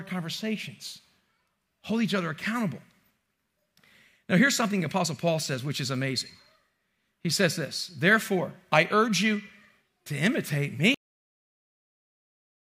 conversations, hold each other accountable. Now, here's something the Apostle Paul says, which is amazing. He says this Therefore, I urge you to imitate me.